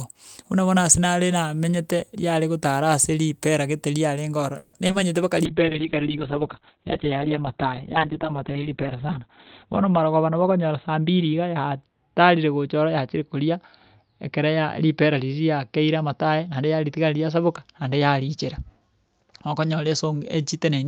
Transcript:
Buna bono na ase nare namenyete, riare gotara ase ripera gete riarenge ororo, nemanyete mpaka ripera rikare rigosaboka, yacha yaria amata aye yaanchete amato ya ripera sana. Bono maragoba nabo okonyora saa mbiri iga yaataarire gocha ororo yachire koria ekere ya ripera riria riakeire amato aye naende yaritiga riasaboka naende yarichera okonyora ase chiteneine